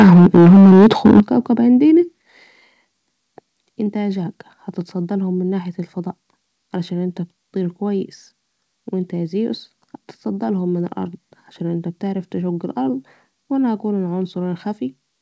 نمنعهم انهم يدخلوا الكوكب عندينا ، أنت يا جاك هتتصدي لهم من نحية الفضاء علشان أنت بتطير بكويس ، و أنت يا زيوس هتتصدي لهم من الارض علشان أنت بتعرف تشق الارض وأنا هكون العنصر الخفي